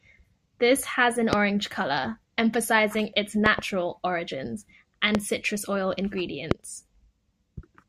This has an orange colour, emphasising its "natural" origins and citrus oil ingredients.